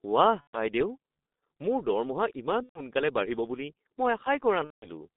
ৱাহ, বাইদেউ! মোৰ দৰমহা ইমান সোনকালে বাঢ়িব বুলি আশাই কৰা নাছিলোঁ!